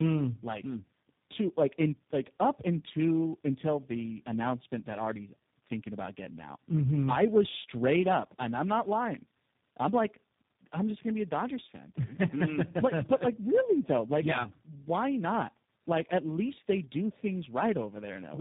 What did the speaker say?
Hmm. Like hmm. to like in like up into until the announcement that Artie's thinking about getting out. Mm-hmm. I was straight up, and I'm not lying. I'm like, I'm just gonna be a Dodgers fan. Hmm. like, but like really though, like, yeah. why not? Like, at least they do things right over there in LA.